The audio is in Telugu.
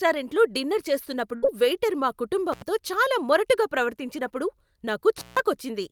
రెస్టారెంట్లో డిన్నర్ చేస్తున్నప్పుడు వెయిటర్ మా కుటుంబంతో చాలా మొరటుగా ప్రవర్తించినప్పుడు నాకు చిరాకొచ్చింది.